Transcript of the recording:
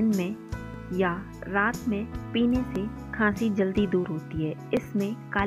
दिन में या रात में पीने से खांसी जल्दी दूर होती है इसमें काली